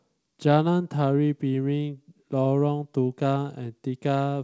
Jalan Tari Piring Lorong Tukang and Tiga